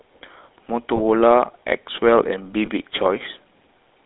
Motorola Acwell and Bibik's Choice